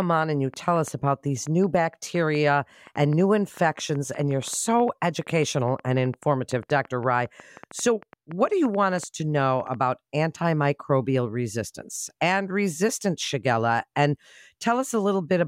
on and you tell us about these new bacteria and new infections, and you're so educational and informative, Dr. Rai. So, what do you want us to know about antimicrobial resistance and resistant Shigella? And tell us a little bit